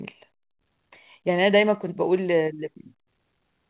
يعني انا دايما كنت بقول ل... ل-